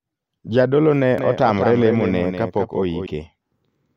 Jadolo ne otamre lemo ne kapok oike.